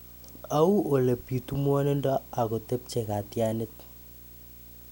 Au ole pitu mwanindo ako tepche kotyanit.